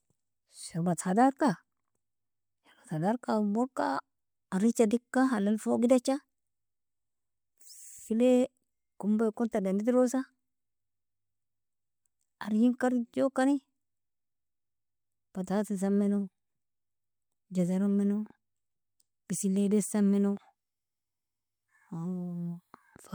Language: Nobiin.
Shorbt khadarka, shorbt khadarka awalka areja dika halal fogideja, feely kombokon tadan idrosa arejin karjokani bataisamino, jazaramino, besila desamino,